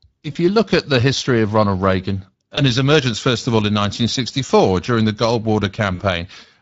if you look at the history of Ronald Reagan and his emergence, first of all, in 1964 during the Goldwater campaign.